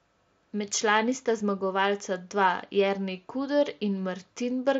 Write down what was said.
Med člani sta zmagovalca dva Jernej Kruder in Martin